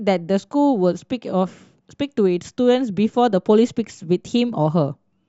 that the school would speak of speak to its student before the police speaks with him or her